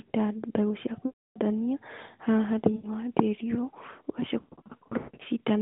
ũgaita mbegũ ciakũ ndania haha thĩiniĩ wa tĩri ũyũ, ĩgacoka ũgakorwo ũgĩciita